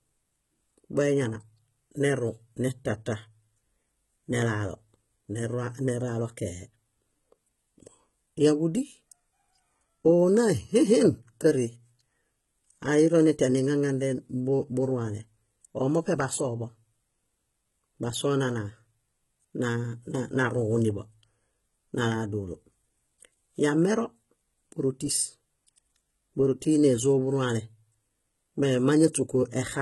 boeñana netata, nelaalo, neralokee. Yáġudi, óonahehen áiro netiam niŋaŋanden burũale. Oo moṗeḃasoḃom, basonanaa na- naruġuniḃo nalaa dóolo. Yamero, bórotis, bórotiinezoḃurũale mee máñaśuku exaḃõ